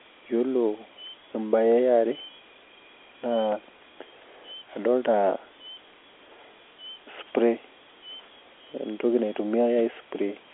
.Yiolo embae eare naa adolita spray entoki naitumiyiai